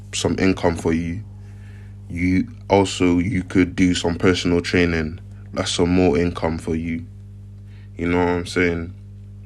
some income for you. You also you could do some personal training. That's some more income for you. You know what I'm saying?